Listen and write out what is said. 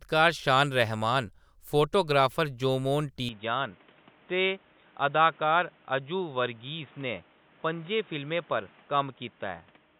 शान रहमान, फोटोग्राफर जोमोन टी.जान ते अदाकार अजू वर्गीस ने पं'जें फिल्में पर कम्म कीता ऐ।